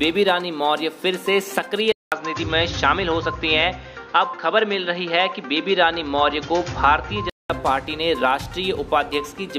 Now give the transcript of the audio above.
बेबी रानी मौर्य फिर से सक्रिय राजनीति में शामिल हो सकती हैं अब खबर मिल रही है कि बेबी रानी मौर्य को भारतीय जनता पार्टी ने राष्ट्रीय उपाध्यक्ष की